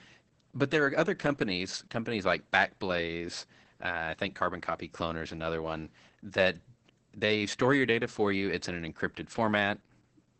but there are other companies, companies like Backblaze. Uh, I think Carbon Copy Cloner is another one that they store your data for you. It's in an encrypted format,